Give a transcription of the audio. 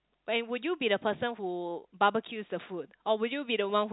and would you be the person who barbecues the food or would you be the one who